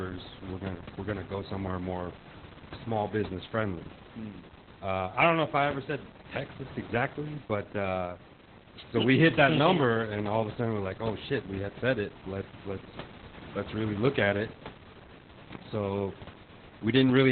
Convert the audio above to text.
we're gonna we're gonna go somewhere more small business friendly. Mm. Uh, I don't know if I ever said Texas exactly, but uh, so we hit that number, and all of a sudden we're like, oh shit, we had said it. Let's let's let's really look at it. So we didn't really